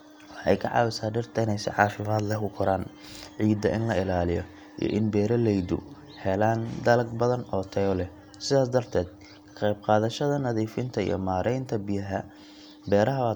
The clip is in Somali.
waxay ka caawisaa dhirta inay si caafimaad leh u koraan, ciidda in la ilaaliyo, iyo in beeraleydu helaan dalag badan oo tayo leh. Sidaas darteed, ka qaybqaadashada nadiifinta iyo maaraynta biyaha beeraha waa